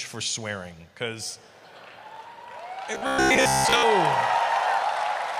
for swearing, because it really is so.